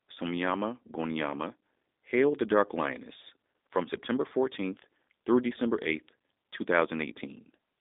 Somnyama Ngonyama, Hail the Dark Lioness from September 14th through December 8th, 2018.